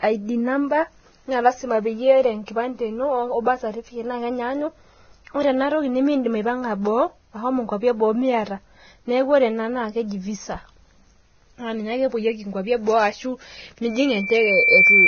id number nalasima peyie ore enkipande ino o birth certificate na kenyanyuk amu ore ena toki nimeindim aipanga boo ashomo nkwapi e boo miata , neaku ore ena naa keja visa naninye ake epoyieki nkwapi eboo arashu mijing enteke eitu